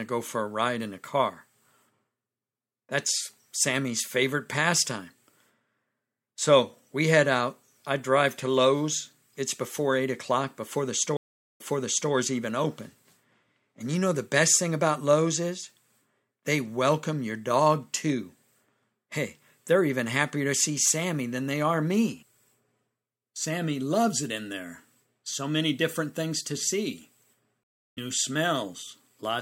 to go for a ride in a car? That's Sammy's favorite pastime. So we head out. I drive to Lowe's. It's before 8 o'clock, before the stores even open. And you know the best thing about Lowe's is? They welcome your dog too. Hey, they're even happier to see Sammy than they are me. Sammy loves it in there. So many different things to see new smells, lots